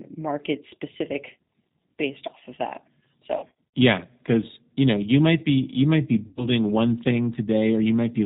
market specific based off of that so yeah, because you know you might be you might be building one thing today, or you might be